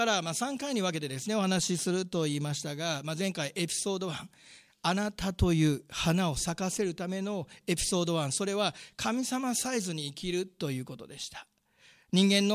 ら、ま3回に分けてですねお話しすると言いましたが、まあ、前回エピソード1あなたという花を咲かせるためのエピソード1それは神様サイズに生きるということでした人間